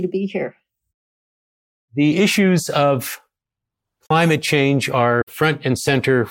to be here. The issues of climate change are front and center